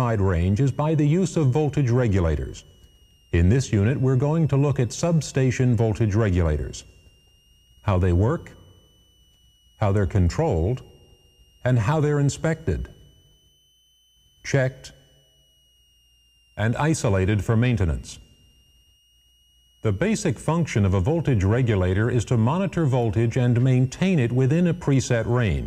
range is by the use of voltage regulators. In this unit, we're going to look at substation voltage regulators, how they work, how they're controlled, and how they're inspected, checked, and isolated for maintenance. The basic function of a voltage regulator is to monitor voltage and maintain it within a preset range.